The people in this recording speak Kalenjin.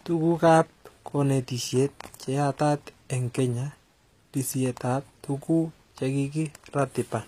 Tugukab konetishet cheyatat eng Kenya:Lisietab tuguk chekikiratiban